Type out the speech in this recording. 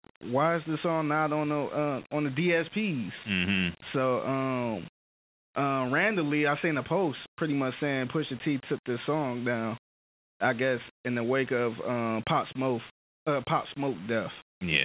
why is this song not on the uh, on the DSPs? Mm-hmm. So um, uh, randomly, I seen a post pretty much saying Pusha T took this song down. I guess in the wake of um, Pop Smoke, uh, Pop Smoke death. Yeah,